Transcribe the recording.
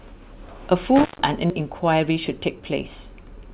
a full and inquiry should take place